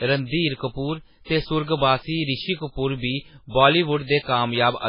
रणधीर कपूर ते सुर्गबासी रिशी कपूर बी बॉलीवुड दे कामयाब